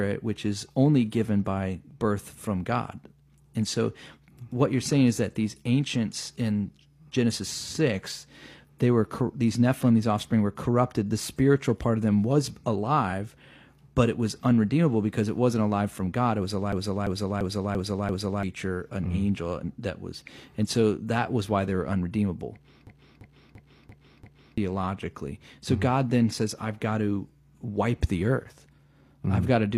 which is only given by birth from God. And so, what you're saying is that these ancients in Genesis six they were these Nephilim, these offspring were corrupted. The spiritual part of them was alive, but it was unredeemable because it wasn't alive from God. It was alive creature, an mm-hmm. angel that was, and so that was why they were unredeemable. theologically. So mm-hmm. God then says, "I've got to wipe the earth." Mm-hmm. I've got to do